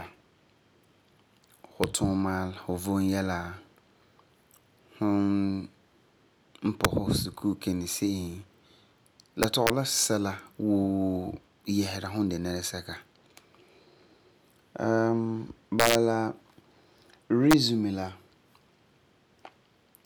fu tuuma, fu vom yɛla, fum n pɔsɛ fu sukuu kina se'em. La tɔgeri la sɛla woo yɛsera fu de nɛresɛka. bala, la resume la